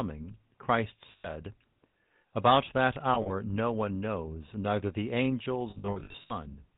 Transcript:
coming, Christ said, About that hour no one knows, neither the angels nor the Son.